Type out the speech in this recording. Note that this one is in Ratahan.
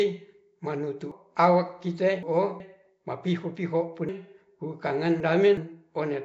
manutuo awak kite mapihi-piho pundamen wu kangen one